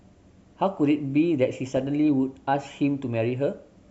how could it be that she suddenly would ask him to marry her